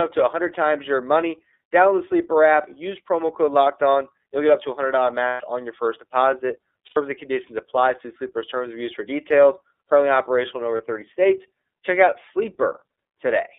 up to 100 times your money. Download the sleeper app, use promo code locked on. You'll get up to a $100 match on your first deposit. Terms and conditions apply. See Sleeper's terms of use for details. Currently operational in over 30 states. Check out Sleeper today.